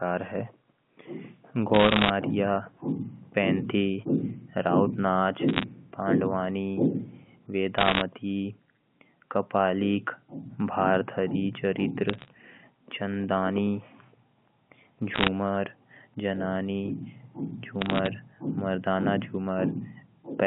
है। भरतनाट्यम, कुचिपुड़ी, कथकली, कथक। ओडिसी, सत्रिया, मणिपुरी, मोहिनीअट्टम। भारत के कुछ लोक नृत्य। झूमर, फाग, डाफ, धमाल, लूर, गुग्गा। खोर, कर्मा मुंडा,